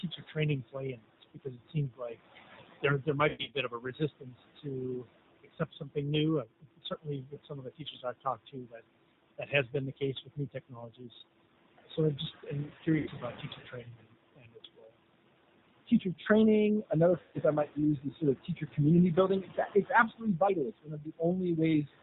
teacher training play in this because it seems like there there might be a bit of a resistance to accept something new. Uh, certainly, with some of the teachers I've talked to, that that has been the case with new technologies. Uh, so I just am curious about teacher training and and its role. Teacher training, another phrase I might use is sort of teacher community building. It's it's absolutely vital. It's one of the only ways